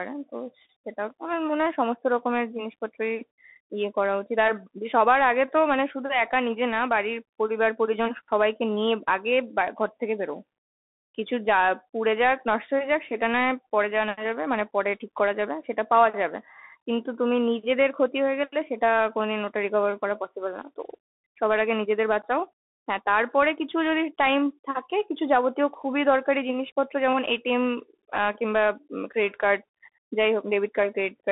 পারে তো সেটা আমার মনে হয় সমস্ত রকমের জিনিসপত্রই ইয়ে করা উচিত আর সবার আগে তো মানে শুধু একা নিজে না বাড়ির পরিবার পরিজন সবাইকে নিয়ে আগে বা- ঘর থেকে বেরো কিছু যা পুড়ে যাক নষ্ট হয়ে যাক সেটা না হয় পরে জানা যাবে মানে পরে ঠিক করা যাবে সেটা পাওয়া যাবে কিন্তু তুমি নিজেদের ক্ষতি হয়ে গেলে সেটা কোনোদিন ওটা রিকভার করা পসিবল না তো সবার আগে নিজেদের বাঁচাও হ্যাঁ তারপরে কিছু যদি টাইম থাকে কিছু যাবতীয় খুবই দরকারি জিনিসপত্র যেমন এটিএম কিংবা ক্রেডিট কার্ড যাই হোক ডেবিট কার্ড ক্রেডিট কার্ড